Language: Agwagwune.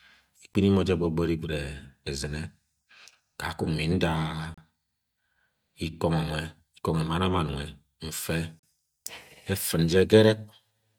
egɨ̃ni mo je gbogbori gwud ezine kakung mm-nda ikongo nwe ikongo mann a mann efɨ̃n je gerek